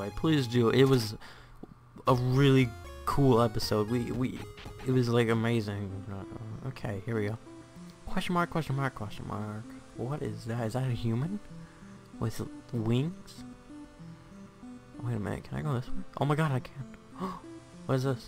way, please do. It was a really cool episode. We we it was like amazing. Uh, okay, here we go. Question mark? Question mark? Question mark? What is that? Is that a human with wings? minute, can I go this way? Oh my god, I can. what is this?